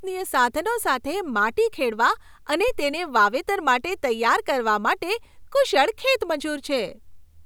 સાધનો સાથે માટી ખેડવા અને તેને વાવેતર માટે તૈયાર કરવા માટે કુશળ ખેતમજૂર છે.